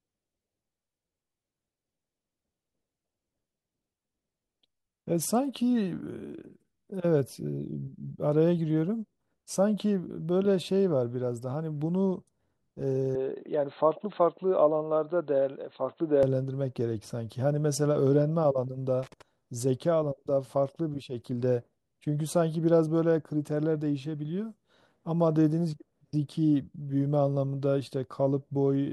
E, sanki e, evet e, araya giriyorum. Sanki böyle şey var biraz da hani bunu e, yani farklı farklı alanlarda değer, farklı değerlendirmek gerek sanki. Hani mesela öğrenme alanında, zeka alanında farklı bir şekilde. Çünkü sanki biraz böyle kriterler değişebiliyor. Ama dediğiniz gibi fiziki büyüme anlamında işte kalıp boy,